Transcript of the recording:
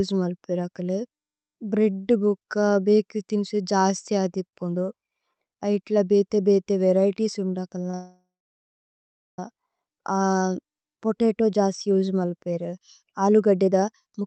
ഉജ്മല്പിര കലു ഭ്രേഅദ് ബോക്ക ബേക്രി ഥിന്സു ജസി। ആദിപുന്ദു ഐതുല ബേതേ ബേതേ വരിഏതിഏസ് ഉന്ദകല്ന। പോതേതോ ജസി ഉജ്മല്പിര। ആലു ഗദ്ദേ ദ